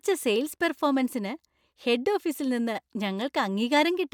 Sales പെർഫോമൻസിന്‌ head ഓഫീസിൽ നിന്ന് ഞങ്ങൾക്ക് അംഗീകാരം കിട്ടി.